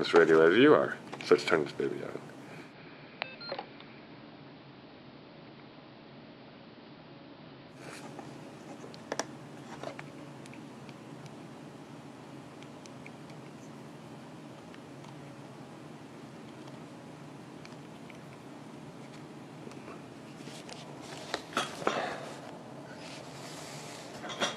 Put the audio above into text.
this radio as you are. So let's turn this baby on.